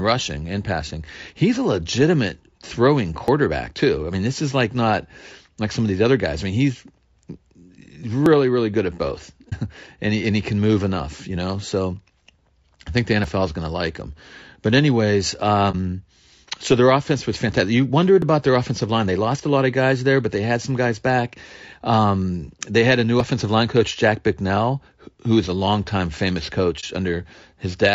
rushing and passing. He's a legitimate throwing quarterback too. I mean, this is like not like some of these other guys. I mean, he's really really good at both, and he, and he can move enough, you know. So, I think the NFL is going to like him. But anyways, um, so their offense was fantastic. You wondered about their offensive line. They lost a lot of guys there, but they had some guys back. Um, they had a new offensive line coach, Jack Bicknell, who is a longtime famous coach. Under his dad